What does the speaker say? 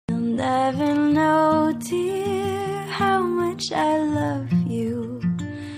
never know, dear, how much I love